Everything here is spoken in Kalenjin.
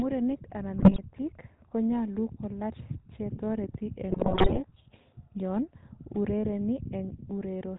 murenik anan ngetik konyalu kolach chetoreti en ngwaek yon urereni en ureriosiek